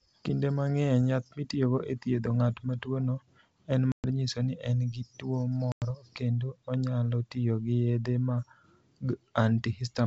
Kinde mang'eny, yath mitiyogo e thiedho ng'at ma tuwono, en nyiso ni en gi tuo moro, kendo onyalo tiyo gi yedhe mag